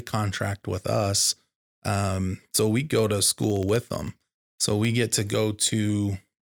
contract with us. Um, so we go to school with them. So we get to go to